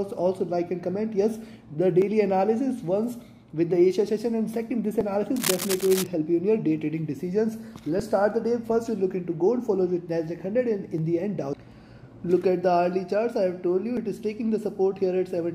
Also, like and comment. Yes, the daily analysis once with the Asia session and second this analysis definitely will help you in your day trading decisions. Let's start the day. First we look into gold followed with Nasdaq 100 and in the end Dow look at the hourly charts i have told you it is taking the support here at